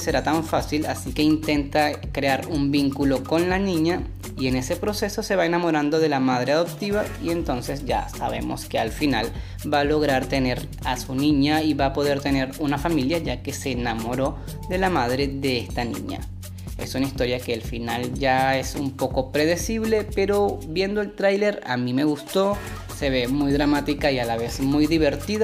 será tan fácil, así que intenta crear un vínculo con la niña y en ese proceso se va enamorando de la madre adoptiva y entonces ya sabemos que al final va a lograr tener a su niña y va a poder tener una familia ya que se enamoró de la madre de esta niña. Es una historia que al final ya es un poco predecible, pero viendo el tráiler a mí me gustó, se ve muy dramática y a la vez muy divertida,